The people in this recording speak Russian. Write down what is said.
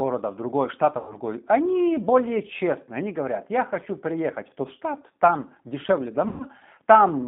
города в другой, штата другой, они более честны Они говорят, я хочу приехать в тот штат, там дешевле дома,